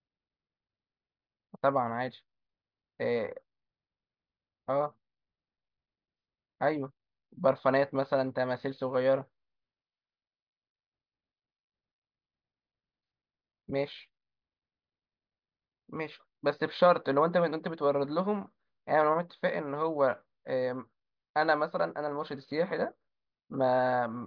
طبعا عادي اه آه، ايوه برفانات مثلا تماثيل صغيرة ماشي ماشي بس بشرط لو انت انت بتورد لهم اعمل معاهم اتفاق ان هو آم، انا مثلا انا المرشد السياحي ده ما